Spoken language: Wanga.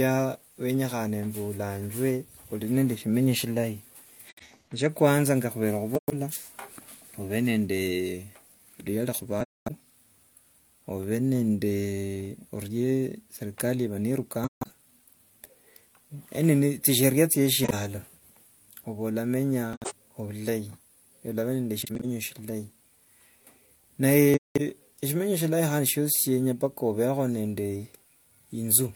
Bya wenyekhana mbe olangwe ori nende shimenyi shilayi, shya kwanza ngakhubere khubola, obe nende orie serikali iba nirukanga e- nini, chisheria chi shyalo, oba olamenya bhulai, olaba ne- shimenyi shilayi. Naye eshimenyi shilayi shinya mpaka wesi obhekho nende inju,